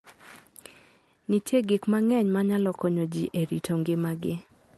Nitie gik mang'eny manyalo konyo ji e rito ngimagi.